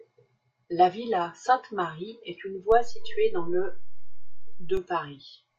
La villa Sainte-Marie est une voie située dans le de Paris.